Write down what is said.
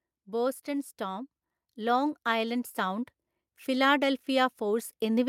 Boston Storm, Long Island Sound, Philadelphia Force എന്നിവയാണ്